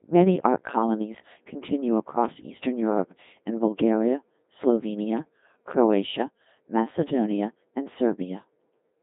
Many art colonies continue across Eastern Europe in Bulgaria, Slovenia, Croatia, Macedonia and Serbia.